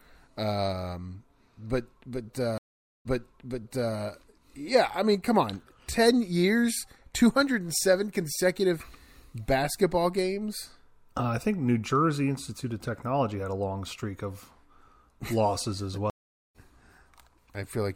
Um, but but uh, yeah, I mean, come on, ten years, two hundred and seven consecutive basketball games. Uh, I think New Jersey Institute of Technology had a long streak of losses as well. I feel like